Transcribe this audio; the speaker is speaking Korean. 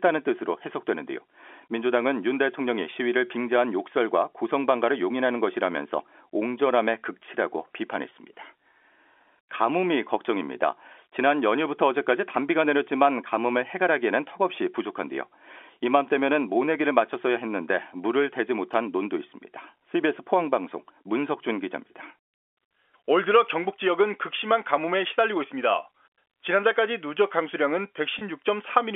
뜻으로 해석되는데요. 민주당은 윤 대통령이 시위를 빙자한 욕설과 고성방가를 용인하는 것이라면서 옹절함의 극치라고 비판했습니다. 가뭄이 걱정입니다. 지난 연휴부터 어제까지 단비가 내렸지만 가뭄을 해결하기에는 턱없이 부족한데요. 이맘때면은 모내기를 마쳤어야 했는데 물을 대지 못한 논도 있습니다. CBS 포항방송 문석준 기자입니다. 올 들어 경북 지역은 극심한 가뭄에 시달리고 있습니다. 지난달까지 누적 강수량은 116.4mm로